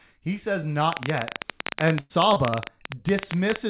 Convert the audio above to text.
He says, not yet. And Saba dismisses him